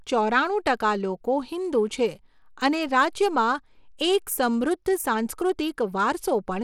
ચોરાણું ટકા લોકો હિંદુ છે અને રાજ્યમાં એક સમૃદ્ધ સાંસ્કૃતિક વારસો પણ